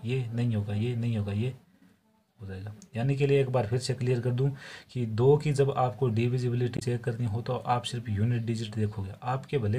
ये नहीं होगा ये नहीं होगा ये हो जाएगा यानी के लिए एक बार फिर से क्लियर कर दूं कि दो की जब आपको डिविजिबिलिटी चेक करनी हो तो आप सिर्फ यूनिट डिजिट देखोगे आपके भले